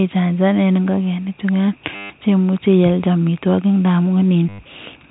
ichanchan ak ialchi amitwogik amu